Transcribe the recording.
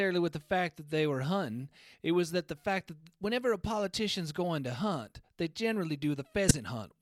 with the fact that they were hunting, it was that the fact that whenever a politician's going to hunt, they generally do the pheasant hunt,